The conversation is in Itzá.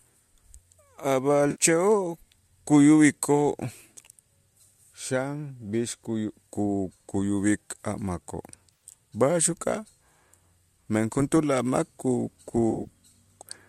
A' b'a'alche'oo' kuyub'ikoo' xan b'ix kuyu ku- kuyub'ik a' makoo', b'a'ax uka'aj men juntuul a' mak ku- ku-